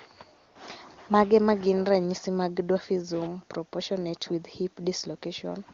Mage magin ranyisi mag Dwarfism, proportionate with hip dislocation?